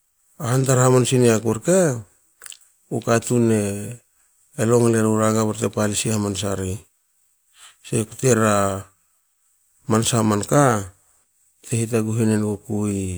han tar hmansi niaku rke u katun e longleru ranga bte palsi hamansa ri so ektera man sha man ka te hitaguhunen guku i